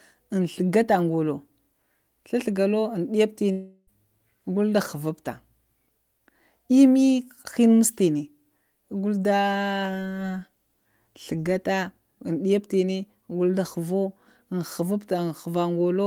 am-ghlagatah golo, ghlagolo am an-ɗa flənə go da ghv-vita, immi hənə mastanə go dah ghlogata ɗəftənə go da ghvifto ŋ ghvaftənə golo